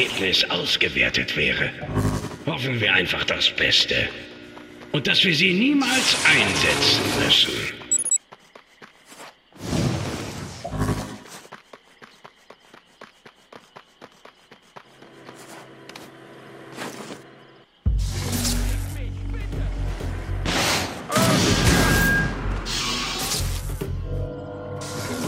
Ergebnis ausgewertet wäre. Hoffen wir einfach das Beste. Und dass wir sie niemals einsetzen müssen.